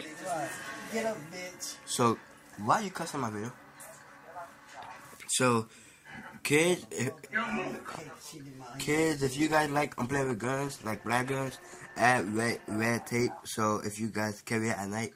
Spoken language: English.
tape. so why you cussing my video? So kids, if, kids, if you guys like I'm playing with guns, like black guns, add red red tape. So if you guys carry it at night.